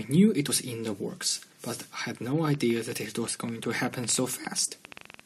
knew it was in the works, but had no idea that it was going to happen so fast.